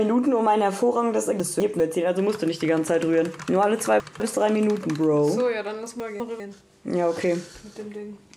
Minuten, um ein hervorragendes Ergebnis zu erzielen. Also musst du nicht die ganze Zeit rühren. Nur alle zwei bis drei Minuten, Bro. So, ja, dann lass mal rübergehen. Ja, okay. Mit dem Ding.